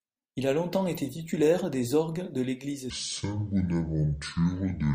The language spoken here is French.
Il a longtemps été titulaire des orgues de l’église Saint-Bonaventure de